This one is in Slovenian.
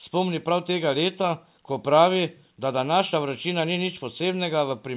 spomni prav tega leta, ko pravi, da današnja vročina ni nič posebnega v